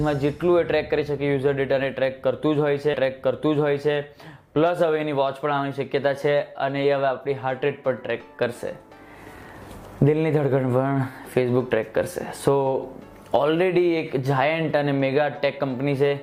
જેટલું એ ટ્રેક કરી શકે યુઝર ડેટાને ટ્રેક કરતું જ હોય છે પ્લસ હવે એની વોચ પણ આવવાની શક્યતા છે અને એ હવે આપણી હાર્ટ રેટ પણ ટ્રેક કરશે દિલની ધડકણ પણ ફેસબુક ટ્રેક કરશે સો ઓલરેડી એક જાયન્ટ અને મેગા ટેક કંપની છે